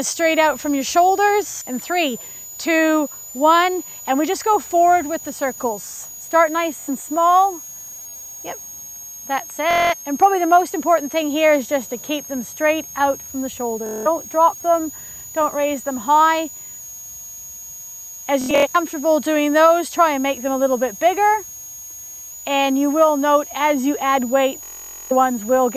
is straight out from your shoulders. And three, two, one, and we just go forward with the circles. Start nice and small. Yep, that's it. And probably the most important thing here is just to keep them straight out from the shoulders. Don't drop them, don't raise them high. As you get comfortable doing those, try and make them a little bit bigger. And you will note as you add weight, ones will